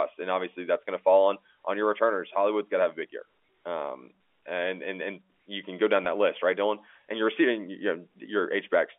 trust, and obviously that's going to fall on on your returners. Hollywood's got to have a big year, um, and and and you can go down that list, right, Dylan? And you're receiving, you know, your H backs